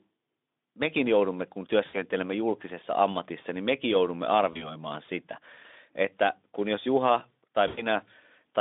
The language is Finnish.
mekin joudumme, kun työskentelemme julkisessa ammatissa, niin mekin joudumme arvioimaan sitä, että kun jos Juha tai minä tai